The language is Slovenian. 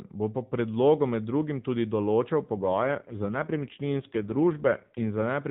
bo po predlogu med drugim tudi določal pogoje za nepremičninske družbe in za